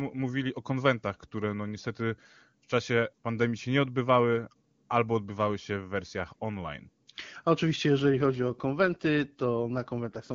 mówili o konwentach, które no niestety w czasie pandemii się nie odbywały albo odbywały się w wersjach online. A oczywiście, jeżeli chodzi o konwenty, to na konwentach są